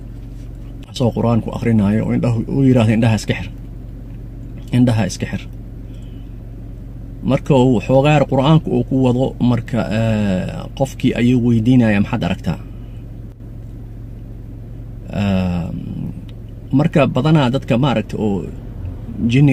أصو قرآنك وإن ده ويراه إنها إسكحر ده إسكحر marka waxoogaar qur-aanka uu ku wado marka eh, qofkii ayuu weydiinaya maxaad aragtaa eh, marka badanaa dadka maaragta oo jinniga